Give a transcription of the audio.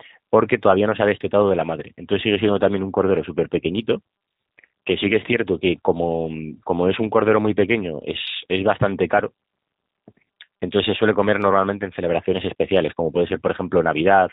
porque todavía no se ha destetado de la madre. Entonces sigue siendo también un cordero súper pequeñito, que sí que es cierto que como, como es un cordero muy pequeño, es, es bastante caro. Entonces se suele comer normalmente en celebraciones especiales, como puede ser, por ejemplo, Navidad